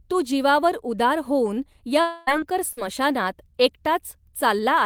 तू जिवावर उदार होऊन या भयंकर स्मशानात एकटाच चालला